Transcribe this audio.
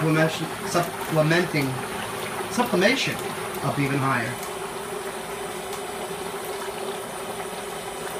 supplementation, supplementing, supplementation up even higher.